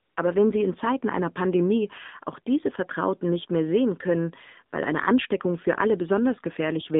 Aber wenn sie in Zeiten einer Pandemie auch diese Vertrauten nicht mehr sehen können, weil eine Ansteckung für alle besonders gefährlich